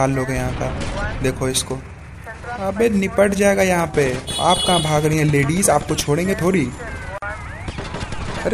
लोग यहाँ का देखो इसको अबे निपट जाएगा यहाँ पे आप कहाँ भाग रही हैं लेडीज़ आपको छोड़ेंगे थोड़ी अरे